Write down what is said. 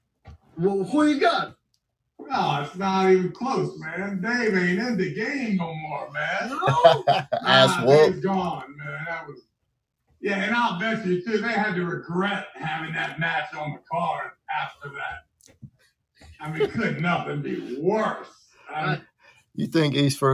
well, who you got? not even close, man. Dave ain't in the game no more, man. No? nah, Ass has gone, man. That was. Yeah, and I'll bet you too. They had to regret having that match on the card after that. I mean, could nothing be worse? I mean, you think East